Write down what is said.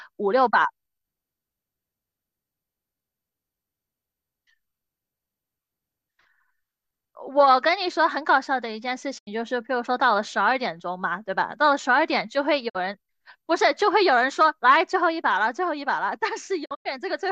五六把。我跟你说，很搞笑的一件事情就是，譬如说到了十二点钟嘛，对吧？到了十二点就会有人，不是，就会有人说来最后一把了，最后一把了。但是永远这个最